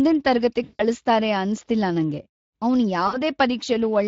ಮುಂದಿನ್ ತರಗತಿಗ್‌ ಕಳಿಸ್ತಾರೆ ಅನ್ಸ್ತಿಲ್ಲ ನಂಗೆ. ಅವ್ನು ಯಾವ್ದೇ ಪರೀಕ್ಷೆಲೂ